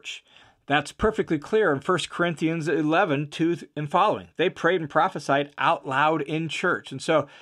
That's perfectly clear in 1 Corinthians 11, 2 and following. They prayed and prophesied out loud in church. And so